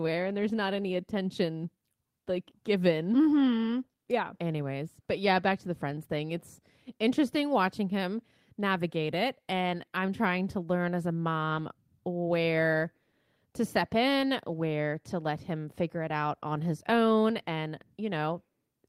anywhere and there's not any attention like given. Mm-hmm. Yeah. Anyways, but yeah, back to the friends thing. It's interesting watching him navigate it and I'm trying to learn as a mom where to step in, where to let him figure it out on his own and, you know,